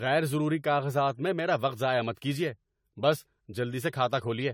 غیر ضروری کاغذات میں میرا وقت ضائع مت کیجیے۔ بس جلدی سے کھاتہ کھولیے!